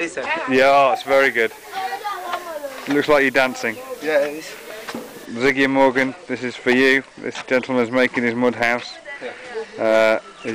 is it. Eh? Yeah, oh, it's very good. Looks like you're dancing. Yeah, it is. Ziggy and Morgan, this is for you. This gentleman's making his mud house. Yeah. Uh,